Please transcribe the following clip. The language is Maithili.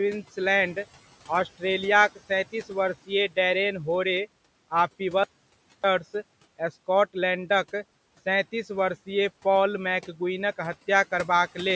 क्वीन्सलैण्ड, ऑस्ट्रेलियाक सैंतीस वर्षीय डैरेन होरे आ पीबल्स, बॉर्डर्स, स्कॉटलैण्डक सैंतीस वर्षीय पॉल मैकगुइगनक हत्या करबाक